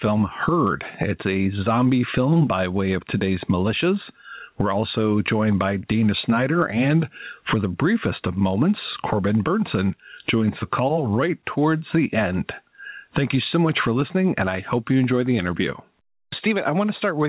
film, Herd. It's a zombie film by way of today's militias. We're also joined by Dana Snyder and, for the briefest of moments, Corbin Bernsen joins the call right towards the end. Thank you so much for listening, and I hope you enjoy the interview. Steven, I want to start with